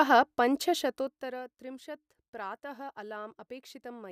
पंछशतोत्तर त्रिंशत् प्रातः अलार्म् अपेक्षितं मया